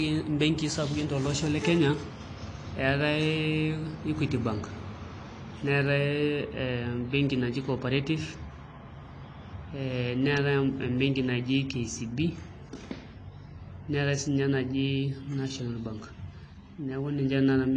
mbenkii sapukin tolosho le Kenya eetai Equity Bank neetai ee embenki naji Coperative ee neetai embenki naji KCB neetai siinye enaji National Bank, neeku ninche naa